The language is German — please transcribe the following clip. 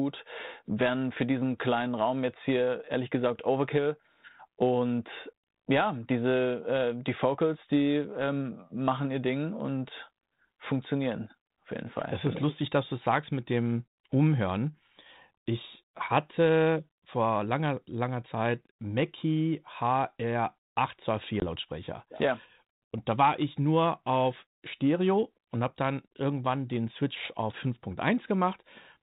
gut, wären für diesen kleinen Raum jetzt hier ehrlich gesagt Overkill. Und ja, diese äh, die Vocals, die ähm, machen ihr Ding und funktionieren auf jeden Fall. Es ist lustig, dass du sagst mit dem Umhören. Ich hatte vor langer langer Zeit Mackie HR 8 Zoll 4 Lautsprecher. Ja. Und da war ich nur auf Stereo und habe dann irgendwann den Switch auf 5.1 gemacht.